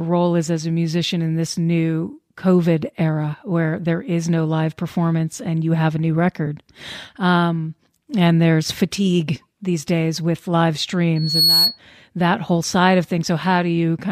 role is as a musician in this new COVID era where there is no live performance and you have a new record. Um, and there's fatigue these days with live streams and that that whole side of things. So how do you kind